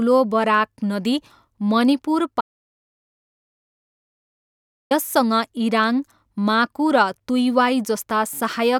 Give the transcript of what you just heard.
ठुलो बराक नदी मणिपुर यससँग इराङ, माकू र तुइवाई जस्ता सहायक